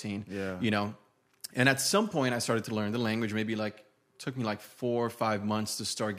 yeah. you know. And at some point I started to learn the language maybe like took me like four or five months to start